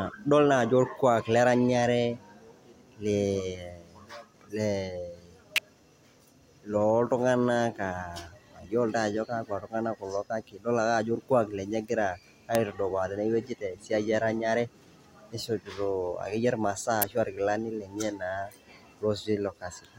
idol naa Ajo orkwak le ranyare le le looltung'anak mayiolo taa Ajo kakwa kulo tung'anak kulo kake idol ake Ajo orkwak lenye egira aitudupaa tene wueji te siai eranyare. Nishopito ake yie imasaa eranyare ashua irkilani lenye naa loise ilo Kasi.